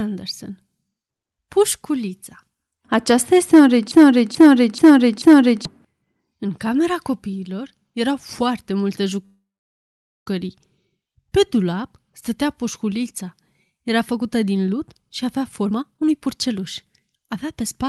Andersen Pușculița Aceasta este o înregistrare În camera copiilor erau foarte multe jucării. Pe dulap stătea pușculița. Era făcută din lut și avea forma unui purceluș. Avea pe